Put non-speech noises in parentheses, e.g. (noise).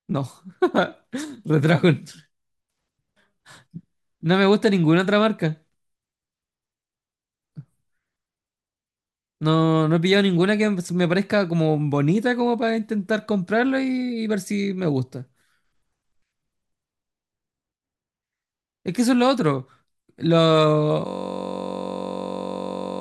No, (laughs) Redragon No me gusta ninguna otra marca. No, no he pillado ninguna que me parezca como bonita como para intentar comprarlo y, y ver si me gusta. Es que eso es lo otro. Lo-